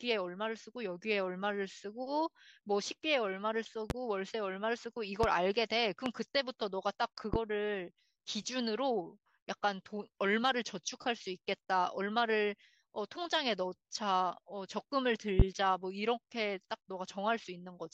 얼마를 쓰고, 여기에 얼마를 쓰고, 뭐 식비에 얼마를 쓰고, 월세에 얼마를 쓰고, 이걸 알게 돼. 그럼 그때부터 너가 딱 그거를 기준으로 약간 돈, 얼마를 저축할 수 있겠다, 얼마를 어, 통장에 넣자, 어, 적금을 들자, 뭐 이렇게 딱 너가 정할 수 있는 거지.